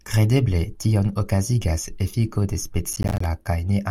Kredeble tion okazigas efiko de speciala kaj ne